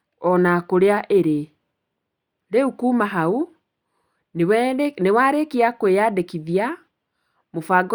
o na kũrĩa ĩrĩ. Rĩu kuma hau nĩ warĩkia kwĩyandĩkithia mũbango-inĩ